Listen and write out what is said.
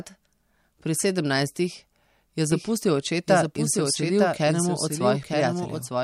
pri sedemnajstih, je zapustil očeta in se vselil k enemu od svojih prijateljev.